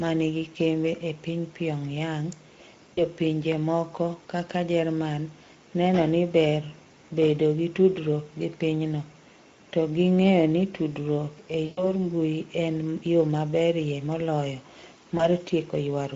ma nigi kembe e piny Pyongyang, pinje moko kaka Jerman, neno ni ber bedo gi tudruok gi pinyno, ka ging'eyo ni tudruok e mbuyi en yo maberie moloyo mar tieko ywaruok